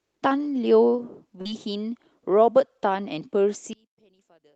Tan Leo Wee Hin Robert Tan and Percy Pennefather